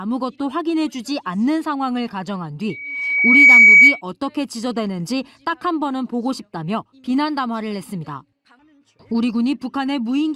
아무것도 확인해주지 않는 상황을 가정한 뒤 우리 당국이 어떻게 지저대는지 딱 한 번은 보고 싶다며 비난 담화를 냈습니다. 우리 군이 북한의 무인기